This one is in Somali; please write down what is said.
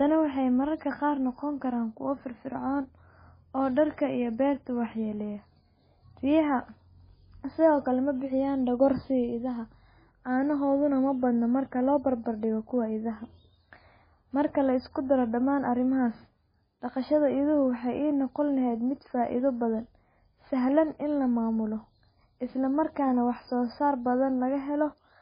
waxay mararka qaar noqon karaan kuwo firfircoon oo dharka iyo beerta waxyeeleeya. Riyaha sidoo kale ma bixin dhogor sida idaha, caanahooduna ma badna marka la barbar dhigo kuwa idaha. Marka la isku daro dhammaan arrimahaas, dhaqashada iduhu waxay ii noqon lahayd mid faa’iido badan, sahlan in la maamulo, isla markaana wax soo saar badan laga helo